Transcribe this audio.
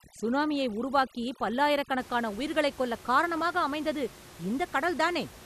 சுனாமியை உருவாக்கி பல்லாயிரக்கணக்கான உயிர்களை கொல்ல காரணமாக அமைந்தது இந்த கடல் தானே